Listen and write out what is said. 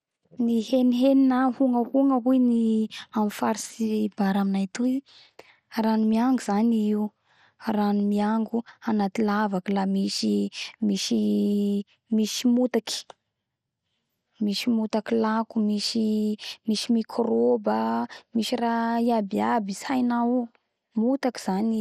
Ny heniheny na hognahogna hoy ny amy faritsy bara aminay atoy rano miango zany i io rano miango anaty lavaky la misy misy misy motaky misy motaky lako misy misy microbe misy rh iaby iaby tsy hainao io motaky zany